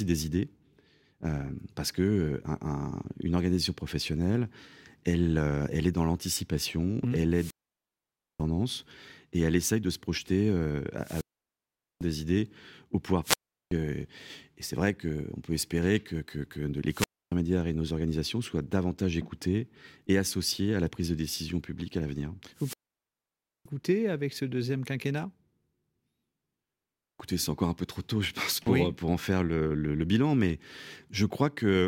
des idées euh, parce que euh, une organisation professionnelle, elle, euh, est dans l'anticipation, mmh. elle tendances, et elle essaye de se projeter des idées au pouvoir et c'est vrai qu'on peut espérer que, que, les intermédiaires et nos organisations soient davantage écoutés et associés à la prise de décision publique à l'avenir. écouté avec ce deuxième quinquennat Écoutez, c'est encore un peu trop tôt, je pense, pour, pour en faire le, bilan, mais je crois que,